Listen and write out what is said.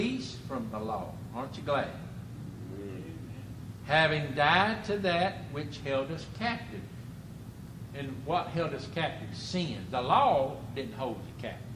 from the law. Aren't you glad? Amen. Having died to that which held us captive. And what held us captive? Sin. The law didn't hold you captive.